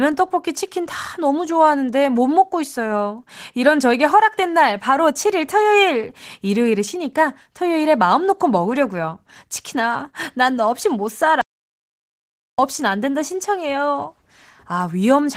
떡볶이, 치킨 다 너무 좋아하는데 못 먹고 있어요. 이런 저에게 허락된 날, 바로 7일 토요일! 일요일에 쉬니까 토요일에 마음 놓고 먹으려고요. 치킨아, 난 너 없인 못 살아. 없인 안 된다 신청해요. 아, 위염,